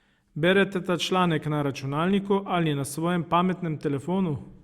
Berete ta članek na računalniku ali na svojem pametnem telefonu?